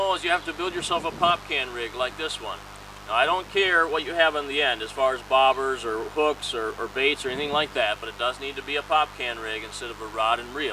all is you have to build yourself a pop can rig like this one. Now, I don't care what you have on the end as far as bobbers or hooks or, or baits or anything like that, but it does need to be a pop can rig instead of a rod and reel.